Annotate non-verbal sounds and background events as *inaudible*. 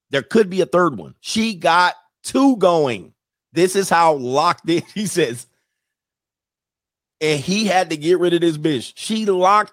There could be a third one. She got two going. This is how locked in. *laughs* He says, and he had to get rid of this bitch. She locked